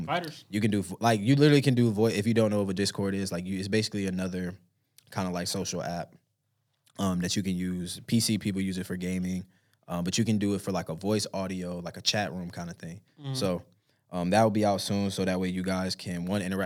Fighters. You can do like you literally can do voice if you don't know what Discord is. Like you, it's basically another kind of like social app um, that you can use. PC people use it for gaming, um, but you can do it for like a voice audio, like a chat room kind of thing. Mm. So um, that will be out soon. So that way you guys can one interact